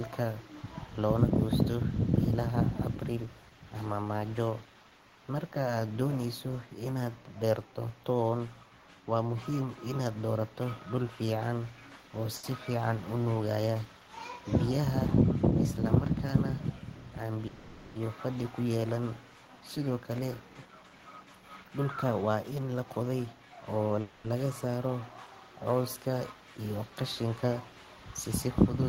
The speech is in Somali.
jiilaalka loona goosto bilaha Abriil ama Maajo. Marka aad dooneyso inaad beerto toon, waa muhiim inaad doorato dhul fiican oo si fiican u nuugaya biyaha isla markaana aan biyo fadhi ku yeelan. Sidoo kale, dhulka waa in la qoday oo laga saaro cawska iyo qashinka si si fudud